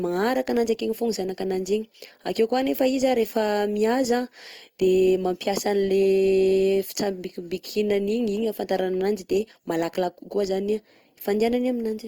magnaraka agnanjy akegny fogna zanak'agnanjy igny, de akeo koà nefa izy rehefa mihaza de mampiasa an'le fitsambikimbikinany igny igny afantarana agnanjy de malakilaky kokoa zany a fandihanany aminanjy.